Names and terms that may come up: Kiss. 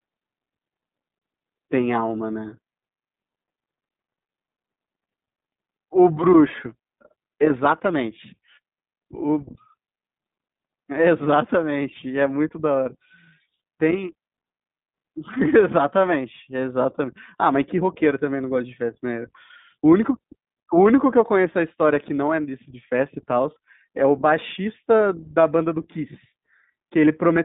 Tem alma, né? O bruxo. Exatamente. O... Exatamente. E é muito da hora. Tem. Exatamente. Exatamente. Ah, mas que roqueiro também não gosta de festa, né? O único O único que eu conheço a história que não é disso de festa e tal é o baixista da banda do Kiss, que ele prometeu